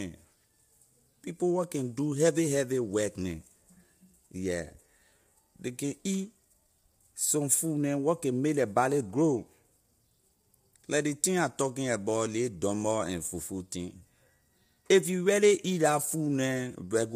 people where can do heavy heavy work neh yeah ley can eat some food neh where can make la body grow like ley thing I talking about ley dumboy and fufu thing if you really eat la food neh